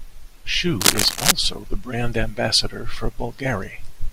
Shu is also the brand Ambassador for Bulgari.